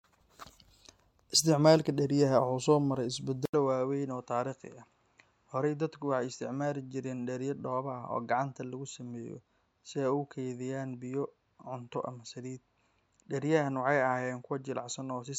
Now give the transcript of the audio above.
Isticmaalka dheryaha wuxuu soo maray isbedello waaweyn oo taariikhi ah. Horey, dadku waxay isticmaali jireen dheryo dhoobo ah oo gacanta lagu sameeyo si ay ugu kaydiyaan biyo, cunto, ama saliid. Dheryahaan waxay ahaayeen kuwo jilicsan oo si